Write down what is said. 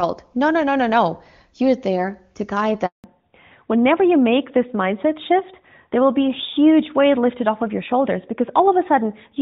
world. No, no, no, no, no. You're there to guide them, Whenever you make this mindset shift, there will be a huge weight lifted off of your shoulders because all of a sudden you